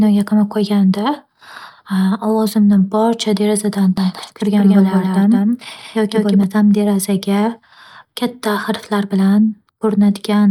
binoga qamab qo'yganida, ovozimni boricha derazadan qichqirgan bo'lardim yoki bo'lmasam derazaga katta hardlar bilan ko'rinadigan